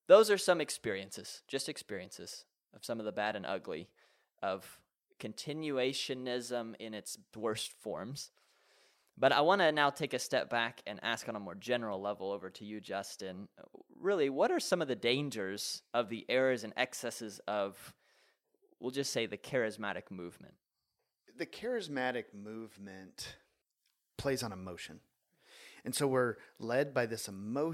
those are some experiences, just experiences of some of the bad and ugly of continuationism in its worst forms. But I want to now take a step back and ask on a more general level over to you, Justin. Really, what are some of the dangers of the errors and excesses of, we'll just say, the charismatic movement? The charismatic movement plays on emotion. And so we're led by this